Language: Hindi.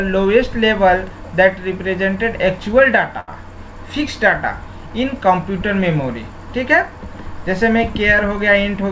lowest level that represented actual data fix data in computer memory ठीक है जैसे में केयर हो गया इंट हो